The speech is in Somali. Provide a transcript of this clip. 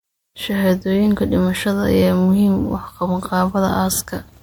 Shahaadooyinka dhimashada ayaa muhiim u ah qabanqaabada aaska.